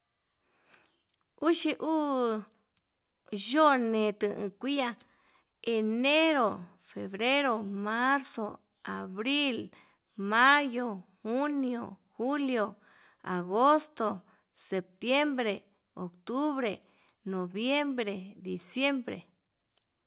Uxi uu yo'o neto kuia enero, febrero, marzo, abril, mayo, junio, julio, agosto, septiembre, octubre, noviembre, diciembre.